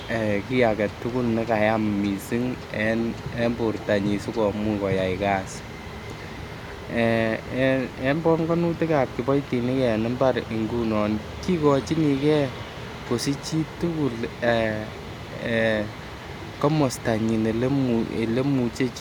kii nekayam missing en bortanyiny sikomuch koyay kazit eeh pongonutik chebo kipoitinik en mbar ngunon kigochinigew kosich Chi tugul eeh komostanyin ele muche